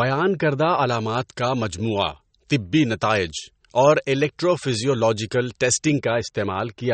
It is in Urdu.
بیان کردہ علامات کا مجموعہ، طبی نتائج، اور الیکٹرو فزیولوجیکل ٹیسٹنگ کا استعمال کیا